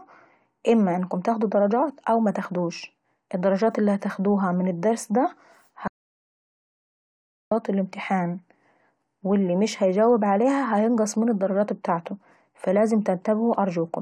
وهتاخدوا عليه درجات او مهتاخدوش. الدرجات اللي هتاخدوها من الدرس ديي درجات الامتحان واللي مش بيجاوب عليهي ههينقص من الدرجات ابتاعتو، فلازم تنتهبوا ارجوكم